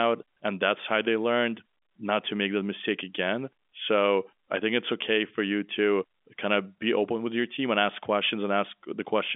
out, and that's how they learned not to make that mistake again. So I think it's okay for you to kind of be open with your team and ask questions and ask the question